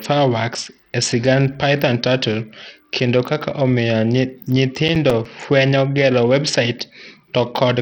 fireworks esigand Python Turtle kendo kaka omiyo nyitrhindo fuenyo gero website to kod